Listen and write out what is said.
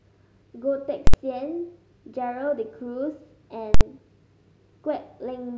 Goh Teck Sian Gerald De Cruz and Kwek Leng